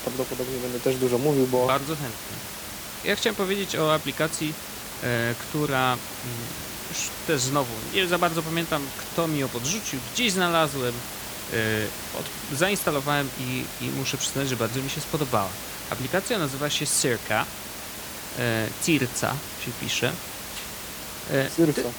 prawdopodobnie będę też dużo mówił, bo... Bardzo chętnie. Ja chciałem powiedzieć o aplikacji, e, która mm, już też znowu, nie za bardzo pamiętam, kto mi ją podrzucił, gdzieś znalazłem, e, od, zainstalowałem i, i muszę przyznać, że bardzo mi się spodobała. Aplikacja nazywa się Circa, e, Circa się pisze. Circa.